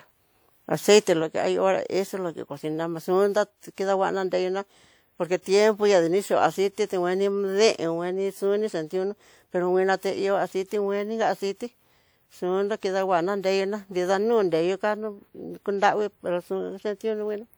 aceite lo hay hora eso es lo que cocinamos, xuntati kida'a kuaná nreyuná por que tiempo xani nixho aciti tinguani deen nguani xuni xión atiuna pero nguana te ihó aciti ngueni aciti xun dakidanguana nreyina dinra nuu kedo kano, kunravii pero xun xentiuno menó.